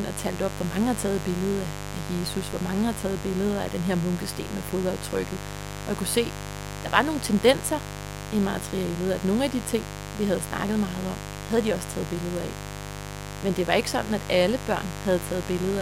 og talte op, hvor mange har taget billeder af Jesus, hvor mange har taget billeder af den her munkesten med fodaftrykket. Og jeg kunne se, der var nogle tendenser i materialet, at nogle af de ting, vi havde snakket meget om, havde de også taget billeder af. Men det var ikke sådan, at alle børn havde taget billeder